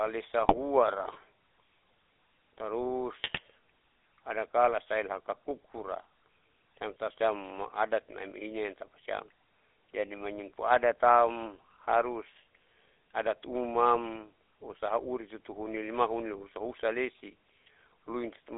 lalesa huara, tarus adakala saelahakakukura siam tausiam adat mai inian tapasiam jadi manyaku adat tam harus adat umumam usaha uri tutulimata loniu husa husa lesi luin